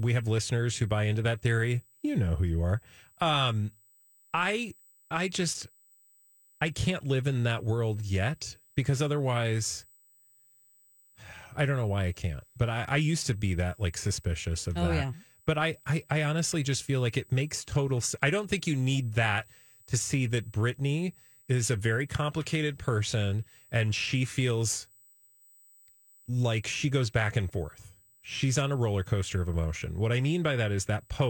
have listeners who buy into that theory. You know who you are. Um, I I just I can't live in that world yet because otherwise, I don't know why I can't. But I, I used to be that like suspicious of oh, that. Yeah. But I, I, I honestly just feel like it makes total. I don't think you need that to see that Britney is a very complicated person, and she feels like she goes back and forth she's on a roller coaster of emotion. What I mean by that is that